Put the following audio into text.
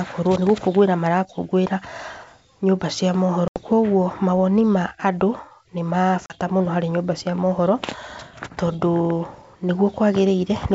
magakorwo nĩ gũkũngũĩra marakũngũĩra nyũmba cia mohoro. Kuoguo mawoni ma andũ nĩ ma bata mũno harĩ nyũmba cia mohoro, tondũ nĩguo kwagĩrĩire,